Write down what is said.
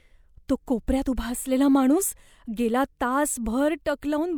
तो कोपऱ्यात उभा असलेला माणूस गेला तासभर टक लाऊन